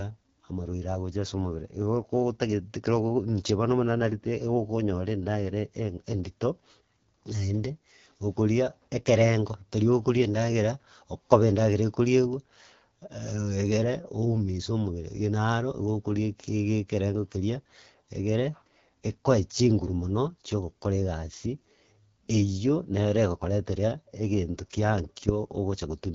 amarwaire agocha ase omobere. Igo kotagete kero ogo inche bono buna narete egogonyore endagera eh endito, naende gokoria ekerengo, tari okoria endagera okoba endagera ekoriewa egere oumise omobere, ege naro igo okoria eki gekerengo keria, egere ekoe chinguru mono chia ogokora egasi, eywo nero egokoretera, egento kia nkio ogocha gotumia.